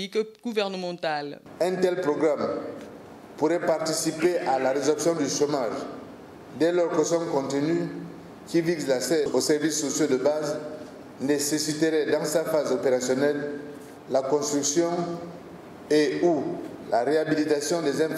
gouvernementales. Un tel programme pourrait participer à la résorption du chômage dès lors que son contenu, qui vise l'accès aux services sociaux de base, nécessiterait dans sa phase opérationnelle la construction et ou la réhabilitation des